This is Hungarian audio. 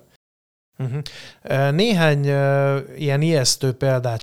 Uh-huh. Néhány uh, ilyen ijesztő példát